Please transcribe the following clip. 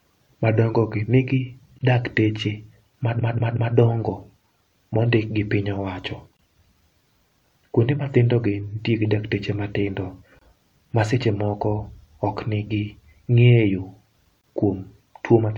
madongo gi, nigi dakteche madongo mondik gi piny owacho. Kuonde mathindo gi, ntie gi dakteche matindo ma seche moko ok nigi ng'eyo kuom tuo